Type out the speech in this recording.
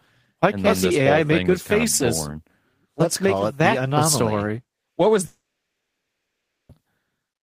Why can't the AI make good faces? Let's, make that the the anomaly. story. What was